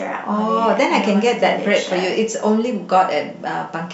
orh then I can get that bread for you it's only got at uh